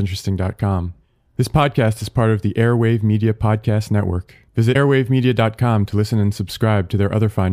allthat'sinteresting.com. This podcast is part of the Airwave Media Podcast Network. Visit airwavemedia.com to listen and subscribe to their other fine